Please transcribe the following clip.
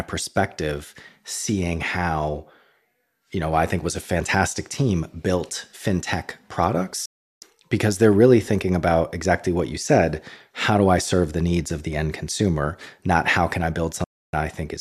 perspective seeing how, you know, I think was a fantastic team built fintech products because they're really thinking about exactly what you said how do I serve the needs of the end consumer, not how can I build something I think is